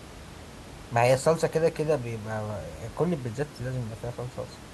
ما هي الصلصه كده كده بيبقى كل البيتزات لازم يبقى فيها صلصه اصلا